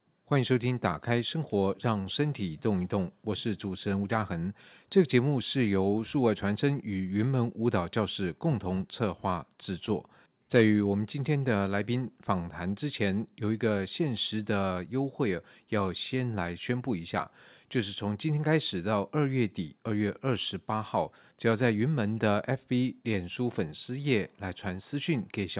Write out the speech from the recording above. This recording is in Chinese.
欢迎收听《打开生活，让身体动一动》，我是主持人吴嘉恒。这个节目是由数外传声与云门舞蹈教室共同策划制作。在与我们今天的来宾访谈之前，有一个限时的优惠要先来宣布一下，就是从今天开始到二月底，二月二十八号，只要在云门的 FB 脸书粉丝页来传私讯给小